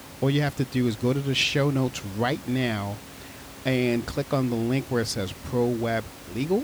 All you have to do is go to the show notes right now and click on the link where it says Pro Web Legal